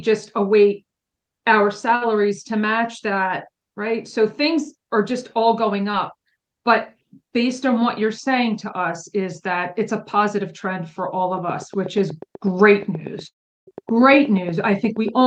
just await our salaries to match that, right? So things are just all going up. But based on what you're saying to us, is that it's a positive trend for all of us, which is great news. Great news. I think we all